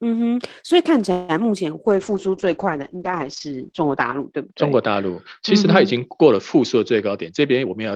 嗯哼，所以看起来目前会复苏最快的应该还是中国大陆，对不对？中国大陆其实它已经过了复苏的最高点。这边我们要